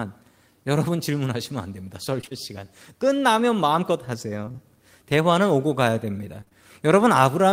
여러분 질문하시면 안 됩니다. 설교 시간. 끝나면 마음껏 하세요. 대화는 오고 가야 됩니다. 여러분 아브라함의